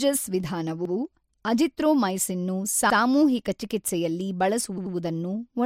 ವಿಧಾನವು ಅಜಿಥ್ರೊಮೈಸಿನ್‌ನ್ನು ಸಾಮೂಹಿಕ ಚಿಕಿತ್ಸೆಯಲ್ಲಿ ಬಳಸುವುದನ್ನು